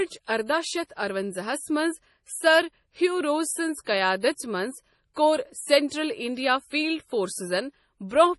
ارداہ شیتھ ارونزاہس منٛز سَر ہیوٚو روز سٕنٛزِ قیادژ منٛز کوٚر سینٹرل انڈیا فیلڈ فورسزن برۅنٛہہ